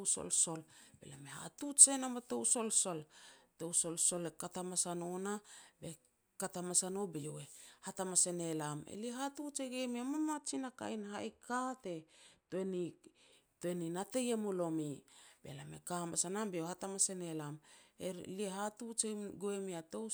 solsol. Be lam e hatuj sai nam a tou solsol, tou solsol e ka hamas a no nah, be kat hamas a no be hat hamas e ne lam, "Lia hatuj e gue mi a mamajin a hai ka te tuan ni-tuan ni natei mu lomi. Be lam e ka hamas a nam be iau e hat hamas e ne lam, "Lia hatuj e gue mi a tou